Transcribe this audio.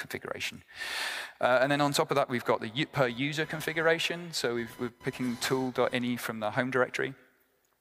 configuration. Uh, and then on top of that, we've got the per user configuration. So we are picking tool.ini from the home directory.